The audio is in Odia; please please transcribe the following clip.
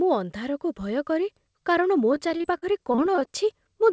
ମୁଁ ଅନ୍ଧାରକୁ ଭୟ କରେ କାରଣ ମୋ ଚାରିପାଖରେ କ'ଣ ଅଛି ମୁଁ